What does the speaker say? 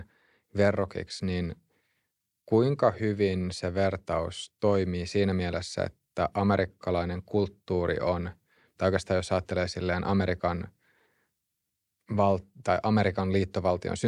verrokiksi, niin kuinka hyvin se vertaus toimii siinä mielessä, että amerikkalainen kulttuuri on, tai oikeastaan jos ajattelee silleen Amerikan val- tai Amerikan liittovaltion